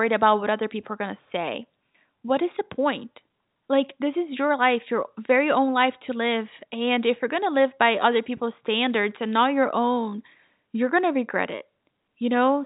about what other people are going to say? What is the point? Like, this is your life, your very own life to live. And if you're going to live by other people's standards and not your own, you're going to regret it, you know?